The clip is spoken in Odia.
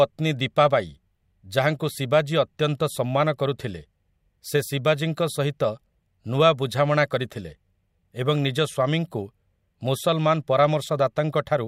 ପତ୍ନୀ ଦୀପା ବାଈ, ଯାହାଙ୍କୁ ଶିବାଜୀ ଅତ୍ୟନ୍ତ ସମ୍ମାନ କରୁଥିଲେ, ସେ ଶିବାଜୀଙ୍କ ସହିତ ନୂଆ ବୁଝାମଣା କରିଥିଲେ ଏବଂ ନିଜ ସ୍ୱାମୀଙ୍କୁ ମୁସଲମାନ ପରାମର୍ଶଦାତାଙ୍କଠାରୁ